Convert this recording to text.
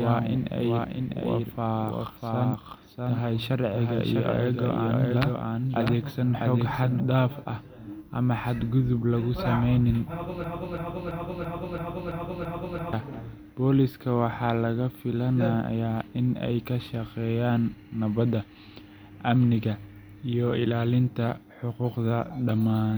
waa in ay waafaqsan tahay sharciga, iyadoo aan la adeegsan xoog xad-dhaaf ah ama xadgudub lagu sameynin Booliska waxaa laga filayaa in ay ka shaqeeyaan nabadda, amniga, iyo ilaalinta xuquuqda